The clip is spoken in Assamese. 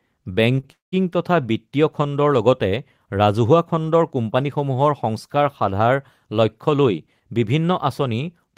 বেঙ্কিং তথা বিত্তীয় খণ্ডৰ লগতে ৰাজহুৱা খণ্ডৰ কোম্পানীসমূহৰ সংস্কাৰ সাধাৰ লক্ষ্য লৈ বিভিন্ন আচনি